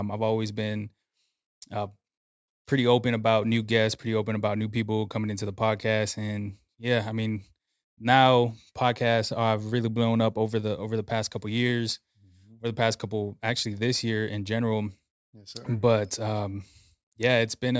I've always been uh, pretty open about new guests, pretty open about new people coming into the podcast. And yeah, I mean, now podcasts I've really blown up over the over the past couple years, mm-hmm. over the past couple actually this year in general. Yes, but um, yeah, it's been